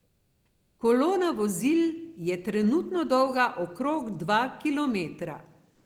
Kolona vozil je trenutno dolga okrog dva kilometra.